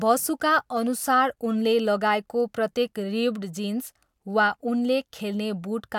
बसुका अनुसार उनले लगाएको प्रत्येक रिप्ड जिन्स वा उनले खेल्ने बुटका